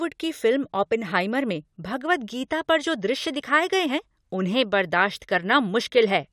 की film 'Oppenheimer' में भगवद गीता पर जो दृश्य दिखाये गए हैं उन्हें बर्दाश्त करना मुश्किल है।